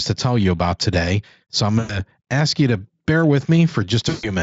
to tell you about today, so I'm to ask you to bear with me for just